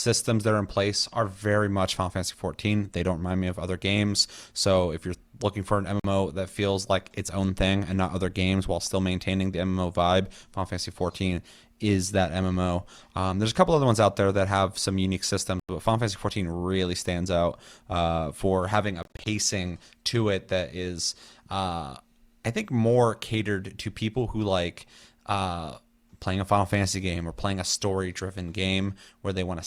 systems that are in place are very much Final Fantasy XIV. They don't remind me of other games. So if you're looking for an MMO that feels like its own thing and not other games while still maintaining the MMO vibe, Final Fantasy XIV is that MMO. Um, there's a couple other ones out there that have some unique systems, but Final Fantasy 14 really stands out uh, for having a pacing to it that is, uh, I think, more catered to people who like. Uh, playing a Final Fantasy game or playing a story driven game where they want to